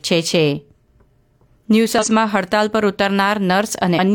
ઈચ્છે છે new south વેલ્સમાં હડતાલ પર ઉતરનાર નર્સ અને અન્ય